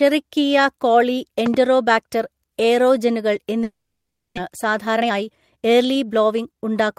Escherichia coli Enterobacter എയറോജെനുകൾ സാധാരണയായി early blowing ഉണ്ടാക്കുന്നത്.